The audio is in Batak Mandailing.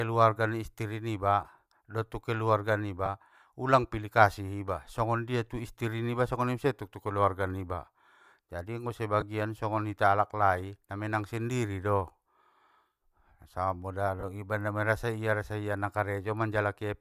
keluarga ni istiri niba, dot tu keluarga niba ulang pilih kasih iba, songgondia tu istiri niba songoni tu tu keluarga niba, jadi anggo sebagian songon ita alaklai, na menang sendiri do, sabodaro gi baenna marasa ia rasa ia nakarejo manjalaki